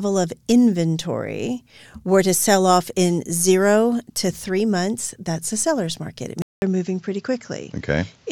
of inventory were to sell off in zero to three months, that's a seller's market. It means they're moving pretty quickly. Okay.